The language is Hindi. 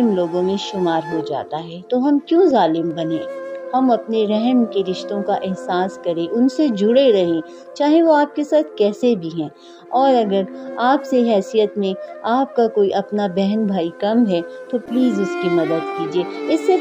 लोगों में शुमार हो जाता है तो हम क्यों जालिम बने हम अपने रहम के रिश्तों का एहसास करें उनसे जुड़े रहें चाहे वो आपके साथ कैसे भी हैं और अगर आपसे हैसियत में आपका कोई अपना बहन भाई कम है तो प्लीज़ उसकी मदद कीजिए इससे